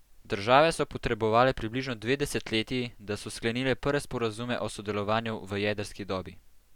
Države so potrebovale približno dve desetletji, da so sklenile prve sporazume o sodelovanju v jedrski dobi.